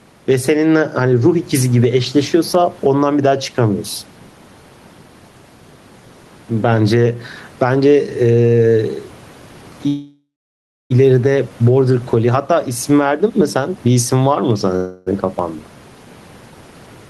ve seninle hani ruh ikizi gibi eşleşiyorsa ondan bir daha çıkamıyorsun. Bence bence eee, ileride Border Collie hatta isim verdin mi sen? Bir isim var mı senin kafanda?